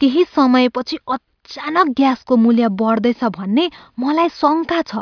केही समयपछि अचानक ग्यासको मूल्य बड्दैछ भन्ने मलाई शङ्का छ।